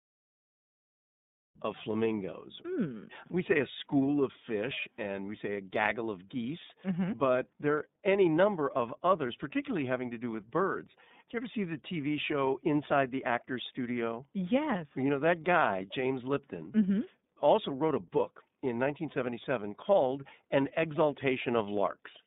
a flamboyance of flamingos. Mm. We say a school of fish and we say a gaggle of geese, mm-hmm. but there are any number of others, particularly having to do with birds. Did you ever see the TV show Inside the Actor's Studio? Yes. You know, that guy, James Lipton, mm-hmm. also wrote a book in 1977 called An Exaltation of Larks